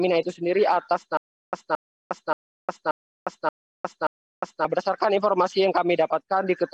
itu sendiri atas berdasarkan informasi yang kami dapatkan